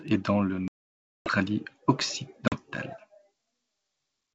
et dans le Nord l'Australie-Occidentale.